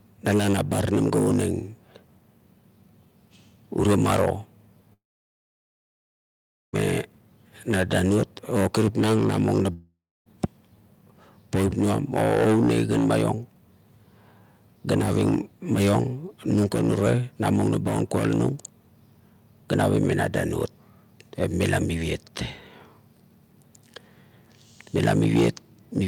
nala na baranim ga umeng urio maro me na danuot, o kuripnang nabun noba poip nuam o oumeikan maiong ga naving maiong, nung kan urie, nabung nap ba ua kualo nung, ga naving me na danuot iba mila naviet. Mila miviet,